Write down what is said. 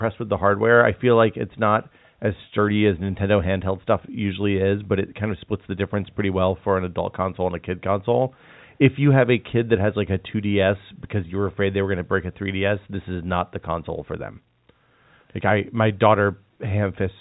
impressed with the hardware. I feel like it's not as sturdy as Nintendo handheld stuff usually is, but it kind of splits the difference pretty well for an adult console and a kid console if you have a kid that has like a 2DS because you were afraid they were going to break a 3DS, this is not the console for them. Like I, my daughter ham fisted